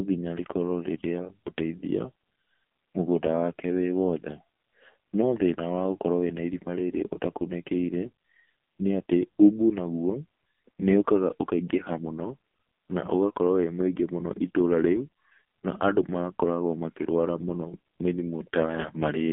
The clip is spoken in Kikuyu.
ngĩnya rĩkorwo rĩ rĩa gũteithĩa mũgũnda wake wĩ wothe no thĩna wa gũkorwo wĩna ĩrĩma rĩrĩ ũtakũnĩkĩire nĩ atĩ ũbũ nagũo nĩ ũkaga ũkaigĩha mũno na ũgakorwo wĩ mũingĩ mũno itũra rĩũ na andũ magakoragwo makĩrũara mũno mĩrĩmũ ta ya malaria.